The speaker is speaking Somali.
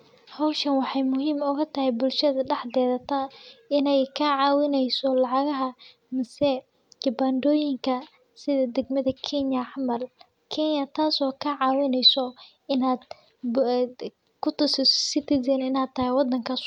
Hawshan waxay muhiim uga tahay bulshada dhaxdheerata, inay ka caawinayso lacagaha, maase khibaandoyinka sida degmada Kenya camal kenya taaso ka caawinayso inaad baad ku tusi Citizen inaad hayeen waddankaas